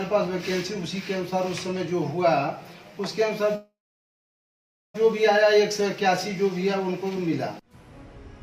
पास vacancy उसी के अनुसार उस समय जो हुआ उसके अनुसार जो भी आया एक सौ इक्यासी जो भी है उनको भी मिला